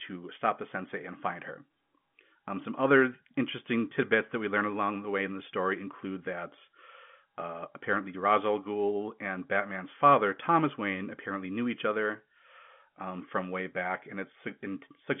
to stop the sensei and find her. Um, some other interesting tidbits that we learn along the way in the story include that uh, apparently Ra's al Ghul and Batman's father, Thomas Wayne, apparently knew each other um, from way back, and it's su- in- suggested